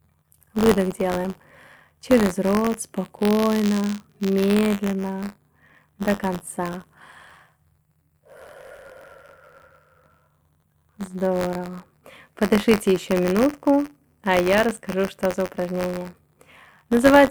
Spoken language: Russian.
Выдох делаем через рот, спокойно, медленно до конца. Здорово. Подышите еще минутку, а я расскажу, что за упражнение. Называть